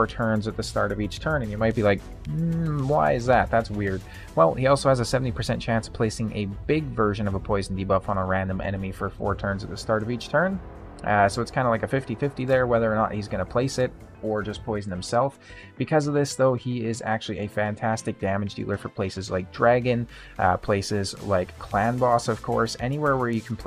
turns at the start of each turn, and you might be like, mm, why is that? That's weird. Well, he also has a 70% chance of placing a big version of a poison debuff on a random enemy for four turns at the start of each turn. Uh, so it's kind of like a 50-50 there whether or not he's going to place it or just poison himself. Because of this though, he is actually a fantastic damage dealer for places like Dragon, uh, places like Clan Boss of course, anywhere where you can